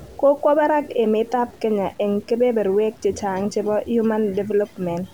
Kokowo barak emetab Kenya eng kebeberwek che chang' chebo human development